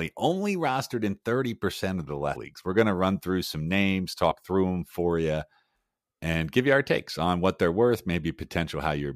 only rostered in 30% of the less leagues. We're going to run through some names, talk through them for you, and give you our takes on what they're worth, maybe potential how you're